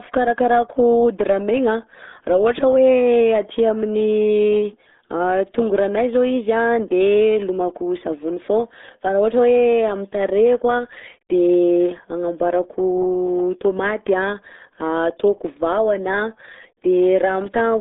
fikarakarako hodira megna raha ohatra hoe aty amin'ny tongora anay zao izy a de lomako savony fogna fa raha ohatra hoe amin'ny tarehiko a de agnamboarako taomaty, ataoko vahoana, de raha amin'ny tagnako